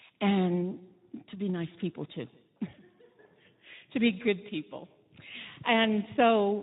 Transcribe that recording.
and to be nice people too, to be good people. And so,